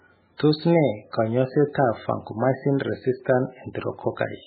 Tos ne kanyoseet ab vancomycin resistant enterococci?